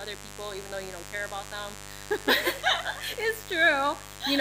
other people even though you don't care about them. it's true. You